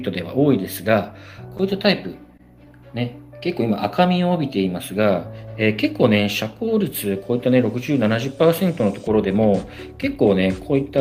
ッドでは多いですが、こういったタイプ、ね、結構今赤みを帯びていますが、えー、結構ね、遮光率、こういったね、60、70%のところでも、結構ね、こういった